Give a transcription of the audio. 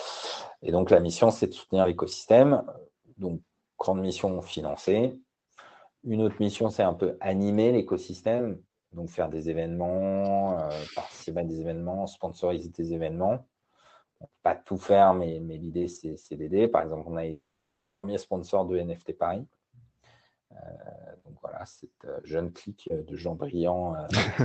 Et donc la mission, c'est de soutenir l'écosystème. Donc, grande mission financée. Une autre mission, c'est un peu animer l'écosystème, donc faire des événements, participer à des événements, sponsoriser des événements on peut pas tout faire, mais, l'idée, c'est d'aider. Par exemple, on a premier sponsor de NFT Paris. Euh, donc voilà, cette euh, jeune clique de gens brillants